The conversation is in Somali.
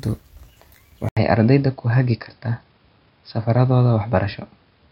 waxay ardayda ku hagi kartaa safarradooda waxbarasho.